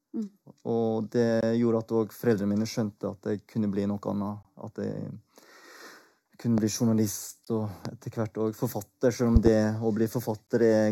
Mm. Og det gjorde at òg foreldrene mine skjønte at jeg kunne bli noe annet. At jeg kunne bli journalist og etter hvert òg forfatter, selv om det å bli forfatter er